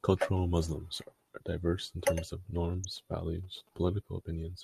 Cultural Muslims are diverse in terms of norms, values, political opinions,